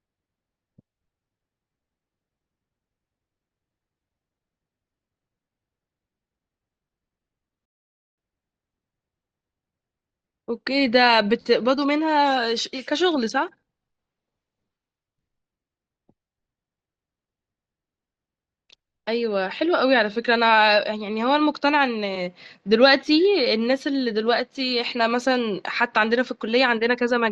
اوكي ده بتقبضوا منها ش- كشغل صح ايوه حلو قوي على فكره انا يعني هو المقتنع ان دلوقتي الناس اللي دلوقتي احنا مثلا حتى عندنا في الكليه عندنا كذا